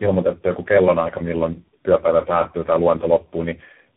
ilmoitettu joku kellonaika, milloin työpäivä päättyy tai luento loppuu, niin